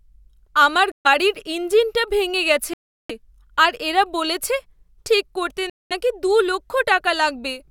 আমার গাড়ির ইঞ্জিনটা ভেঙে গেছে আর এরা বলেছে ঠিক করতে নাকি দু লক্ষ টাকা লাগবে।